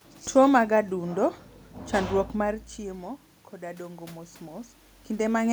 Tuwo mag adundo, chandruok mar chiemo, koda dongo mos mos, kinde mang'eny